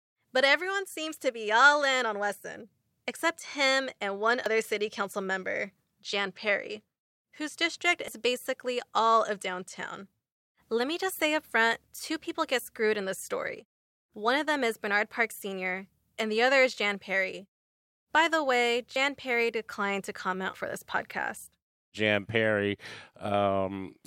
but everyone seems to be all in on Wesson except him and one other city council member, Jan Perry, whose district is basically all of downtown. Let me just say up front two people get screwed in this story. One of them is Bernard Park Sr., and the other is Jan Perry. By the way, Jan Perry declined to comment for this podcast. Jan Perry, um,